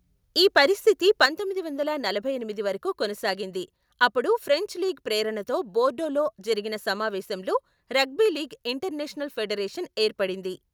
ఈ పరిస్థితి పంతొమ్మిది వందల నలభై ఎనిమిది వరకు కొనసాగింది, అప్పుడు ఫ్రెంచ్ లీగ్ ప్రేరణతో బోర్డోలో జరిగిన సమావేశంలో రగ్బీ లీగ్ ఇంటర్నేషనల్ ఫెడరేషన్ ఏర్పడింది.